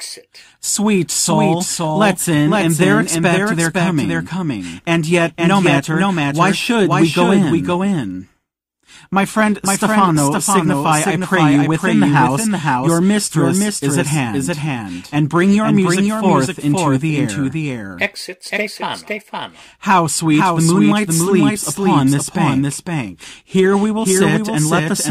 Exit. Sweet soul, let's in, and there expect their coming. And yet, no matter, why should we go in? My friend Stefano, signify, I pray you, within the house, your mistress is at hand, and bring your music forth into the air. Exit Stefano. How sweet the moonlight sleeps upon this bank! Here we will sit and